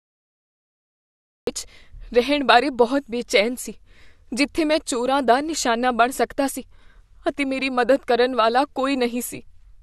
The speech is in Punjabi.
ਵਿੱਚ ਰਹਿਣ ਬਾਰੇ ਬਹੁਤ ਬੇਚੈਨ ਸੀ ਜਿੱਥੇ ਮੈਂ ਚੋਰਾਂ ਦਾ ਨਿਸ਼ਾਨਾ ਬਣ ਸਕਦਾ ਸੀ ਅਤੇ ਮੇਰੀ ਮਦਦ ਕਰਨ ਵਾਲਾ ਕੋਈ ਨਹੀਂ ਸੀ।